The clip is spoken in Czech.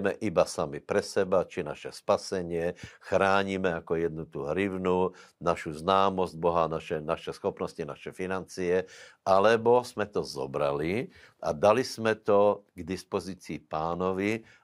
iba sami pre seba, či naše spasenie, chráníme jako jednu tu hrivnu, našu známost Boha, naše, naše schopnosti, naše financie, alebo jsme to zobrali a dali jsme to k dispozici pánovi,